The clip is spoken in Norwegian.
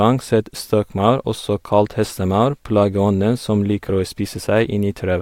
gang sett stokkmaur, også kalt hestemaur, plageånden som liker å spise seg inn i